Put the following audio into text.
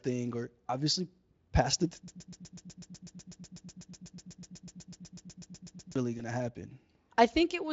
thing, or obviously past the, the really going to happen? I think it